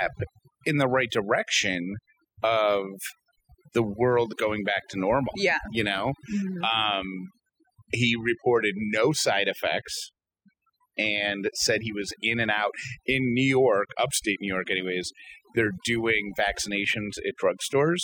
in the right direction of the world going back to normal. Yeah. You know? Mm-hmm. Um, he reported no side effects and said he was in and out in New York, upstate New York, anyways. They're doing vaccinations at drugstores.